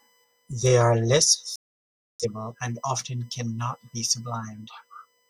They are less stable and often can not be sublimed.